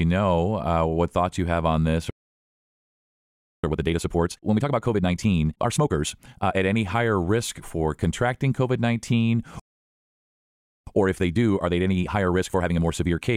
you know uh, what thoughts you have on this or what the data supports. When we talk about COVID 19, are smokers uh, at any higher risk for contracting COVID 19? Or if they do, are they at any higher risk for having a more severe